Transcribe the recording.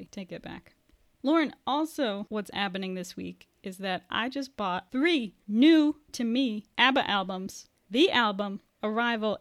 Take it back. Lauren, also, what's happening this week is that I just bought three new to me ABBA albums the album, Arrival,